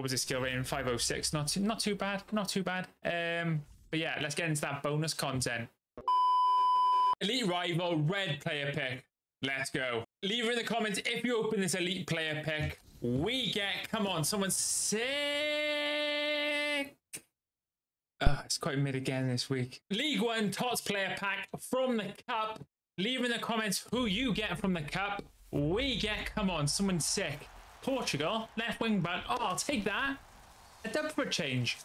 was his skill rating? 506. Not too, not too bad. Not too bad. Um, but yeah, let's get into that bonus content. Elite rival, red player pick. Let's go. Leave in the comments if you open this elite player pick. We get, come on, someone say Oh, it's quite mid again this week. League One Tots Player Pack from the Cup. Leave in the comments who you get from the Cup. We get, come on, someone sick. Portugal, left wing back. Oh, I'll take that. A up for a change.